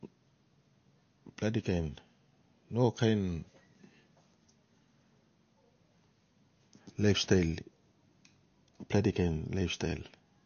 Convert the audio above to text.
pladi kain, no kain life stail, pladi kain life stail